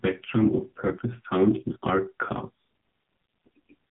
spectrum of purpose found in art cars.